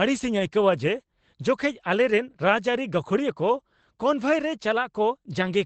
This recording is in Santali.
ᱟᱹᱲᱤᱥᱤᱧ ᱟᱹᱭᱠᱟᱹᱣᱟ ᱡᱮ ᱡᱚᱠᱷᱮᱡ ᱟᱞᱮᱨᱮᱱ ᱨᱟᱡᱽᱟᱹᱨᱤ ᱜᱟᱹᱠᱷᱩᱲᱤᱭᱟᱹ ᱠᱚ ᱠᱚᱱᱵᱷᱚᱭᱨᱮ ᱪᱟᱞᱟᱜ ᱠᱚ ᱡᱟᱝᱜᱮ